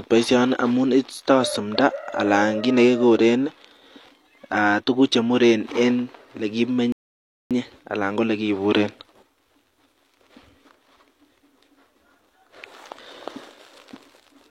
baishoni amun istae sumdo anan kit nekikuren tuguk Chemiten en olekimenye anan yelekibure